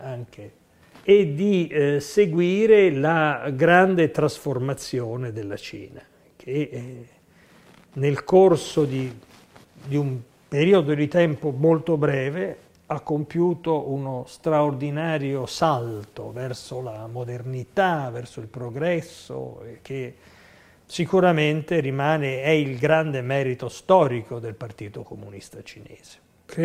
anche e di eh, seguire la grande trasformazione della Cina, che eh, nel corso di, di un periodo di tempo molto breve ha compiuto uno straordinario salto verso la modernità, verso il progresso, eh, che sicuramente rimane, è il grande merito storico del Partito Comunista Cinese. Credo